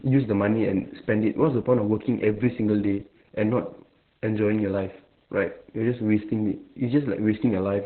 use the money and spend it what's the point of working every single day and not enjoying your life right you're just wasting it you're just like wasting your life